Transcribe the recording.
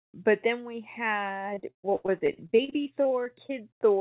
But then we had what was it? Baby Thor, Kid Thor,